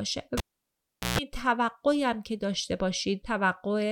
باشه ببینید توقعی هم که داشته باشید توقع